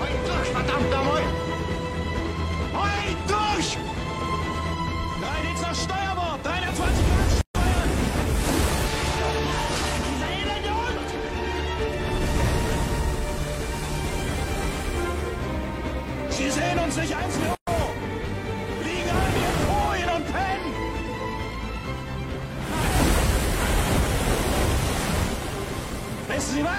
Heut halt durch, halt durch! Drei Dings nach Steuerbord! Sie sehen uns nicht eins, wir Wissen Sie